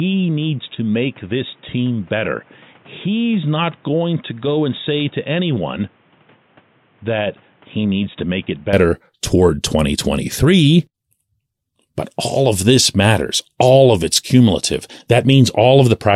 He needs to make this team better. He's not going to go and say to anyone that he needs to make it better toward 2023. But all of this matters. All of it's cumulative. That means all of the